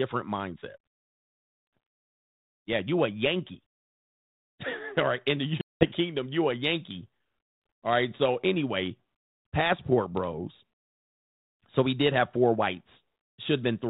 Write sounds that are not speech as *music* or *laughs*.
different mindset. Yeah, you a Yankee. *laughs* all right, in the United Kingdom, you a Yankee. All right. So anyway, passport bros so we did have four whites. Should have been